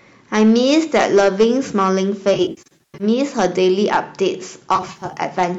I miss that lovely smiling face I miss her daily updates of her